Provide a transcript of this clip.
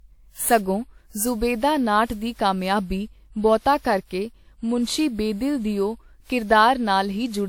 ਸਗੋਂ ਜ਼ੁਬੈਦਾ ਨਾਟ ਦੀ ਕਾਮਯਾਬੀ ਬਹੁਤਾ ਕਰਕੇ ਮੁਨਸ਼ੀ ਬੇਦਿਲ ਦਿਓ ਕਿਰਦਾਰ ਨਾਲ ਹੀ ਜੁੜ